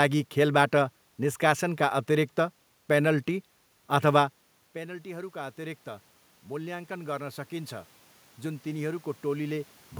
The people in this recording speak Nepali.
लागि खेलबाट निष्कासनका अतिरिक्त पेनल्टी अथवा पेनल्टीहरूका अतिरिक्त मूल्याङ्कन गर्न सकिन्छ जुन तिनीहरूको टोलीले